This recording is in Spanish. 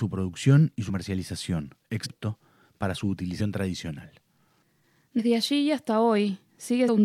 su producción y su comercialización, excepto para su utilización tradicional. Desde allí y hasta hoy sigue un